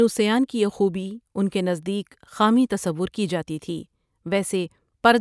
بنوسیان کی یہ خوبی ان کے نزدیک خامی تصور کی جاتی تھی ویسے پردے